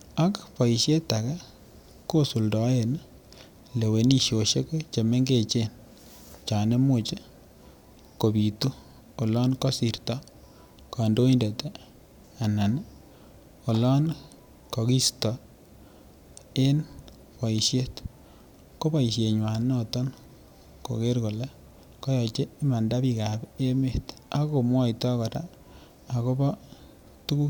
ak boisiet age kosuldaen lewenisiosiek chon mengechen chon Imuch kobitu oloon kosirto kandoindet anan olon kagisto en boisiet ko boisienywan noton koger kole koyochi imanda bikap emet ak komwoito kora agobo